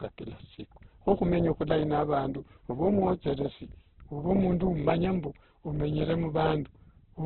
kila siku, ho humenya vulayi naavandu ove mweotseresi, ove mundu umanya mbu omenyere muvandu,